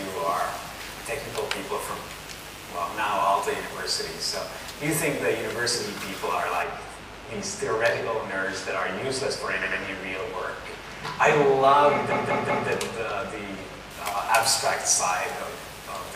So you think that university people are like these theoretical nerds that are useless for any real work. I love the, the, the uh, abstract side of, of, the